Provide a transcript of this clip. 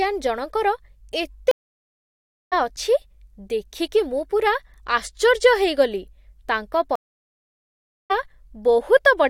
ଜଣଙ୍କର ଏତେ ଅଛି, ଦେଖିକି ମୁଁ ପୂରା ଆଶ୍ଚର୍ଯ୍ୟ ହେଇଗଲି । ତାଙ୍କ ବହୁତ